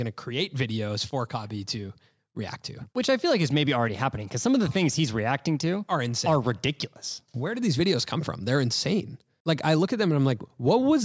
going to create videos for Khaby to react to, which I feel like is maybe already happening because some of the things he's reacting to are insane, are ridiculous. Where did these videos come from? They're insane. Like I look at them and I'm like, what was